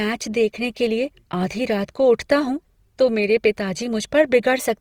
match देखने के लिए आधी रात को उठता हूँ तो मेरे पिताजी मुझ पर बिगड़ सकते